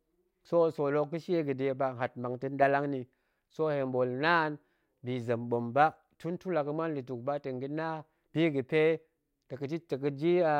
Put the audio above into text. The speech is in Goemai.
so sool hok ga̱shie ga̱da ba nhat mang tong ɗallang nni so hen ɓoolnaan, bi zem ɓom ba tun tun la ga̱muan lutuk ba, tong ga̱na bi ga̱pe ta gaji ta̱ ga̱ji a